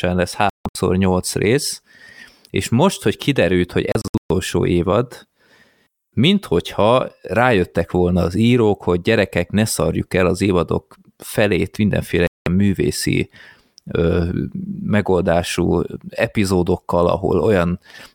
lesz 3 nyolc 8 rész, és most, hogy kiderült, hogy ez az utolsó évad, mint hogyha rájöttek volna az írók, hogy gyerekek, ne szarjuk el az évadok felét mindenféle művészi ö, megoldású epizódokkal, ahol olyan